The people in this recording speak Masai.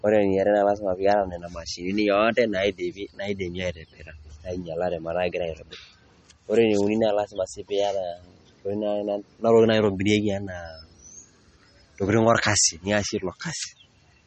Ore eniare na lasima piata nena mashinini yoote naidimi aitibira, nainyalate meeta kegirai aitobir. Ore eneuni na lasima si piata kuna tokiting' naitobirieki enaa, ntokiting' orkasi. Niasie ilo kasi.